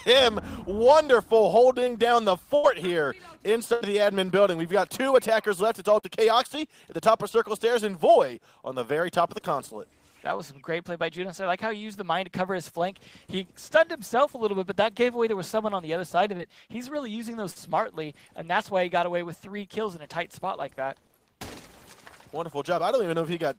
him. Wonderful holding down the fort here inside of the admin building. We've got two attackers left. It's all to Koxi at the top of Circle Stairs and Voy on the very top of the consulate. That was some great play by Junis. I like how he used the mine to cover his flank. He stunned himself a little bit, but that gave away there was someone on the other side of it. He's really using those smartly, and that's why he got away with three kills in a tight spot like that. Wonderful job. I don't even know if he got